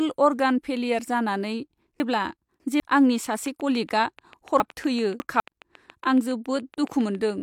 Organ failure जानानै जेब्ला आंनि सासे कलिगआ हरखाब थैयो, आं जोबोद दुखु मोन्दों।